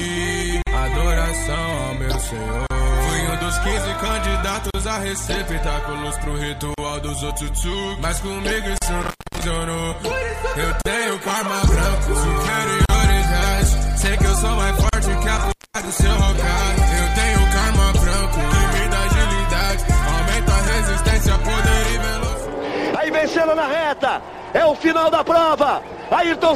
adoração ao meu Senhor. Fui um dos 15 candidatos a receber pro ritual dos outros, Mas comigo isso não funcionou. Eu tenho karma branco, superioridade. Sei que eu sou mais forte que a seu rocado. Eu tenho karma branco, que me dá agilidade. Aumenta a resistência, poder e velocidade. Aí vencendo na reta, é o final da prova. Ayrton